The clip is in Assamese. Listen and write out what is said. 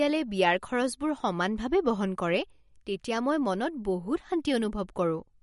পৰিয়ালে বিয়াৰ খৰচবোৰ সমানভাৱে বহন কৰে তেতিয়া মই মনত বহুত শান্তি অনুভৱ কৰোঁ।